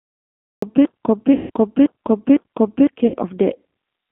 compassionate care of that